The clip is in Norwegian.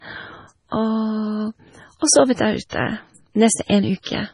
og Og sovet der ute nesten en uke.